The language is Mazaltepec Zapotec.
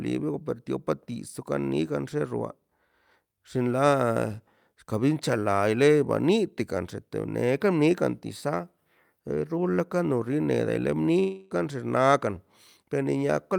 blibə partio patizo ganiga xexoa xinlaa kabinchala el eba nítika xen teneka nika tisaa e rula ka noxi nedele mniituka mxu nakan beneyea kale